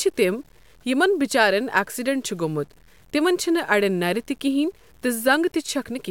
چھِ تِم یِمَن بِچارٮ۪ن اٮ۪کسِڈینٛٹ چھُ گوٚمت تِمَن چھنہٕ اَڑٮ۪ن نر تہِ کِہینۍ تہٕ زنٛگہٕ تہِ چھکھ نہٕ